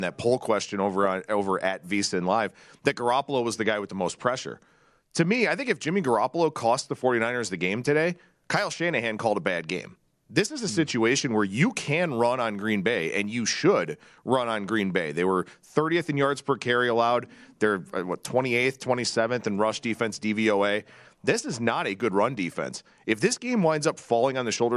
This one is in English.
that poll question over on over at and Live, that Garoppolo was the guy with the most pressure. To me, I think if Jimmy Garoppolo cost the 49ers the game today, Kyle Shanahan called a bad game. This is a hmm. situation where you can run on Green Bay and you should run on Green Bay. They were 30th in yards per carry allowed. They're uh, what 28th, 27th in rush defense DVOA. This is not a good run defense. If this game winds up falling on the shoulders